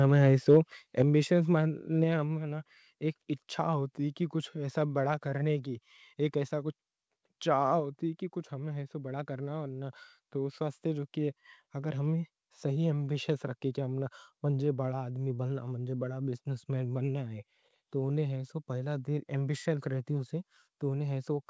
میں ایک اِچھّا ہوتی ہے کہ کچھ ایسا بڑا کرنے کی۔ ایک ایسا چاہ ہوتی ہے کہ ہمیں بڑا کرنا۔ تو اس واسطے اگر ہم صحیح ایمبیشن رکھیں کہ ہم بڑا آدمی بننا، بڑا بِزنس مین بننا آئے تو پہلے ایمبیشن کرتی، تو انہیں